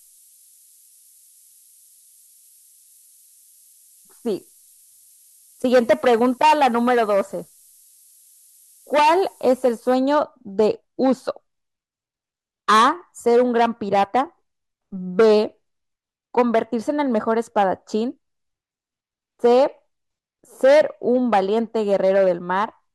Sí. Siguiente pregunta, la número 12. ¿Cuál es el sueño de Uso? A, ser un gran pirata. B, convertirse en el mejor espadachín. C, ser un valiente guerrero del mar.